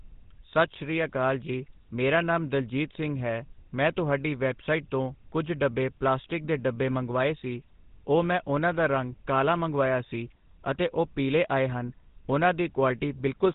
ਸਤਿ ਸ਼੍ਰੀ ਅਕਾਲ ਜੀ ਮੇਰਾ ਨਾਮ ਦਲਜੀਤ ਸਿੰਘ ਹੈ ਮੈਂ ਤੁਹਾਡੀ ਵੈੱਬਸਾਈਟ ਤੋਂ ਕੁਝ ਡੱਬੇ ਪਲਾਸਟਿਕ ਦੇ ਡੱਬੇ ਮੰਗਵਾਏ ਸੀ ਉਹ ਮੈਂ ਉਹਨਾਂ ਦਾ ਰੰਗ ਕਾਲ਼ਾ ਮੰਗਵਾਇਆ ਸੀ ਅਤੇ ਉਹ ਪੀਲ਼ੇ ਆਏ ਹਨ ਉਹਨਾਂ ਦੀ ਕੁਆਲਿਟੀ ਬਿਲਕੁਲ